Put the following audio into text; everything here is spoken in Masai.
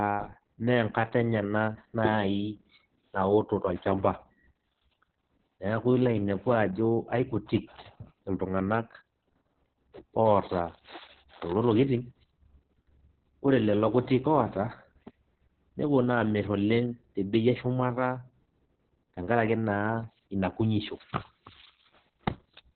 ah menkata enye ena nai naoto tolchamba. Neeku ilo ainepu ajo aikutik iltung'anak oota kulo tokiting, ore lelo kutik oota, nepuo naa amir oleng tebei eshumata tenkaraki naa ina kunyisho.